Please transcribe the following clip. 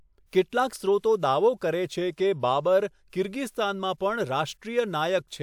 કેટલાક સ્ત્રોતો દાવો કરે છે કે બાબર કિર્ગિસ્તાનમાં પણ રાષ્ટ્રીય નાયક